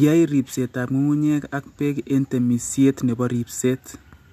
Yai ripsetab ng'ung'unyek ak beek en temisiet nebo ripset.